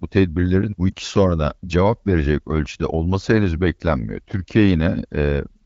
bu tedbirlerin bu iki sonra cevap verecek ölçüde olması henüz beklenmiyor. Türkiye yine e,